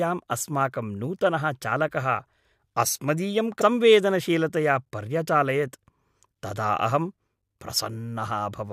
अस्माकं नूतनः चालकः अस्मदीयं संवेदनशीलतया पर्यचालयत् तदा अहं प्रसन्नः अभवम्।